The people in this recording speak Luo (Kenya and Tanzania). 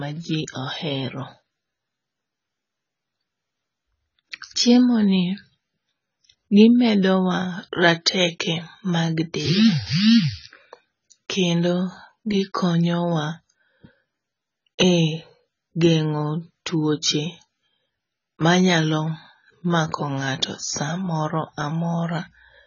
ma ji ohero. Chiemo ni gimedowa rateke mag del, kendo gikonyowa e geng'o tuoche ma nyalo mako ng'ato samoro amora